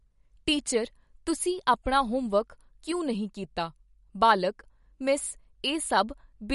Teacher ਤੁਸੀ ਆਪਨਾ homework ਕਿਉਂ ਨਹੀ ਕੀਤਾ? ਬਾਲਕ, ਮਿੱਸ ਇਹ ਸਭ